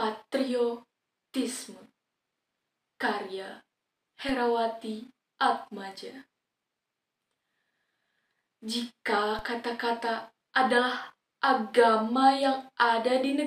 Patriotisme, karya Herawati Atmaja jika kata-kata adalah agama yang ada di